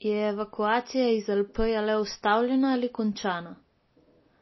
Je evakuacija iz Alepa le ustavljena ali končana?